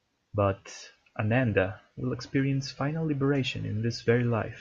But...Ananda will experience final liberation in this very life.